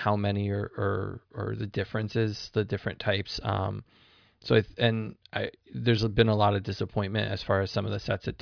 how many or or, or the differences the different types um, so I, and I there's been a lot of disappointment as far as some of the sets that